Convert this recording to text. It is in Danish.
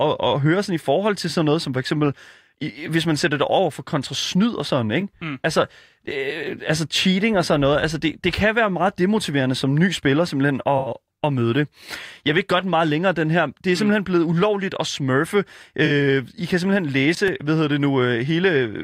at, at, at høre sådan i forhold til sådan noget som for eksempel hvis man sætter det over for kontra snyd og sådan, ikke? Mm. Altså, øh, altså cheating og sådan noget, altså det, det kan være meget demotiverende som ny spiller simpelthen at, at møde det. Jeg vil ikke godt meget længere, den her. Det er mm. simpelthen blevet ulovligt at smurfe. Øh, I kan simpelthen læse, hvad hedder det nu, øh, hele, øh,